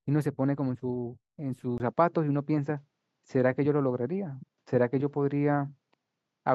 y uno se pone como en su, en sus zapatos y uno piensa, ¿será que yo lo lograría? ¿Será que yo podría